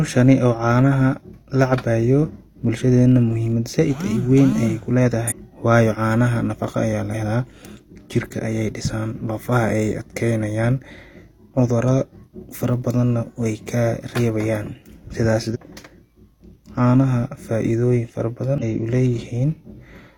Hawshani oo canaha la cabaayo ,bulshadeena muhiimad zaaid weyn ayeey ku leedahay ,waayo caanaha nafaqa ayaa helaa ,jirka ayeey dhisaan ,lafaha ayeey adkeynayaan ,cudurada fara badan na weey kaa reebayaan ,sidaasi caanaha faaidooyin fara badan ayey u leeyihiin